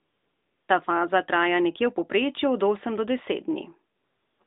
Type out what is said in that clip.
Ta faza traja nekje v povprečju od osem do deset dni.